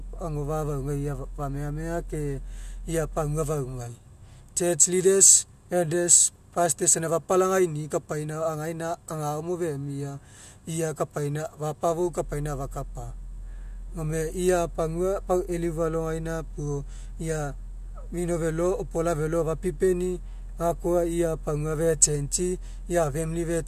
falao